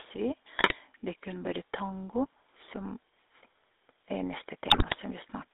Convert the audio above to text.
vi, det er kun bare tango som eneste tema som vi snakker.